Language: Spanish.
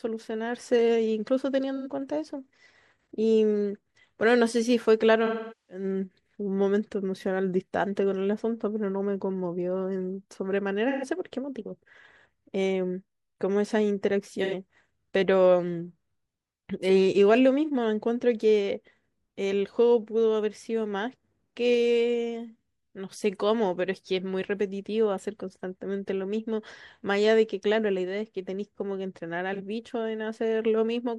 solucionarse, e incluso teniendo cuenta eso. Y mm, bueno, no sé si fue claro en un momento emocional distante con el asunto, pero no me conmovió en sobremanera, sé por qué motivo, em, como esas interacciones. Pero mm, eh, igual lo mismo, encuentro que el juego pudo haber sido más que... No sé cómo, pero es que es muy repetitivo hacer constantemente lo mismo. Más allá de que, claro, la idea es que tenéis como que entrenar al bicho en hacer lo mismo